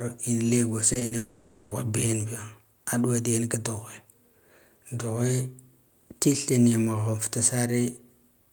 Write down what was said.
in lagose ba yan biya aduwa yanka duhuce duhwe tith niya mhaka ftsare,